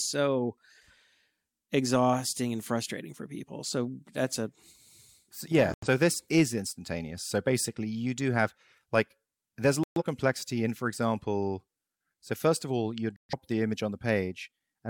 so exhausting and frustrating for people. So that's a so, yeah. So this is instantaneous. So basically, you do have like there's a complexity in, for example, so first of all, you drop the image on the page. And